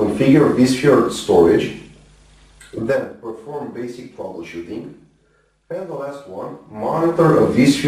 configure vSphere storage, then perform basic troubleshooting, and the last one, monitor a vSphere